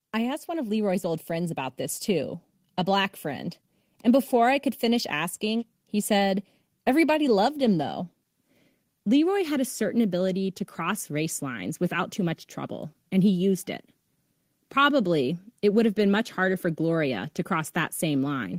I asked one of Leroy's old friends about this too, a black friend. And before I could finish asking, he said, Everybody loved him though. Leroy had a certain ability to cross race lines without too much trouble, and he used it. Probably, it would have been much harder for Gloria to cross that same line.